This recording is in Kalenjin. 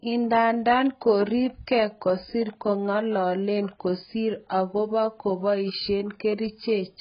Idadan koribke kosir ko'ngalalen kosir ogopa keboishen keriche